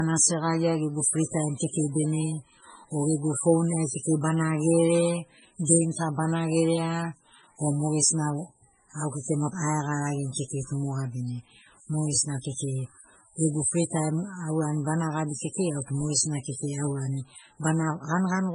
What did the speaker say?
bana sagagia gegu fritaim kekei bene o gegu fon ai kekei bana gere geim ta bana gerea o mogesina au au kekei motu aeagalagini kekei tu moga bene mogesina kekei gegu fritaim aurani bana gabi kekei au tu mogesina kekei aurani bana ganigani